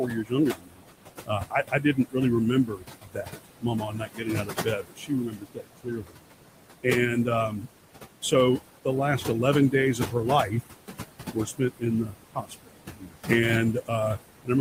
four years younger than me. Uh, I, I didn't really remember that, Mama not getting out of bed, but she remembers that clearly. And um, so the last 11 days of her life were spent in the hospital. Mm-hmm. And uh, and I remember my